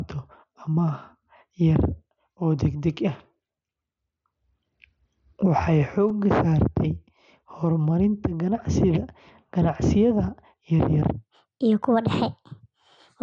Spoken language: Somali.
qaato amaah yar oo degdeg ah. waxay xoogga saartaa horumarinta ganacsiyada yaryar iyo kuwa dhexe.